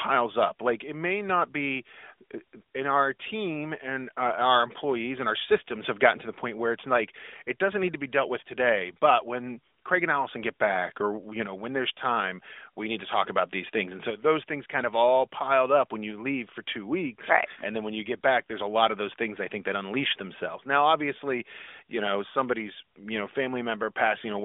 piles up. Like it may not be in our team and uh, our employees and our systems have gotten to the point where it's like it doesn't need to be dealt with today, but when Craig and Allison get back, or you know, when there's time, we need to talk about these things. And so those things kind of all piled up when you leave for two weeks, right. and then when you get back, there's a lot of those things I think that unleash themselves. Now, obviously, you know, somebody's you know family member passing